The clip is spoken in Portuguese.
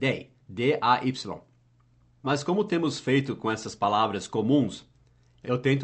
day, D-A-Y. Mas como temos feito com essas palavras comuns, eu tento